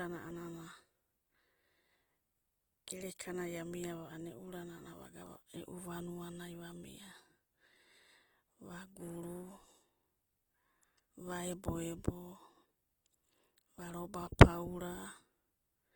rana a'anana gerekanai amiava 'anana e'urana va gara e'u vanuanai va mia, va guru, vaebo ebo, va roba paura,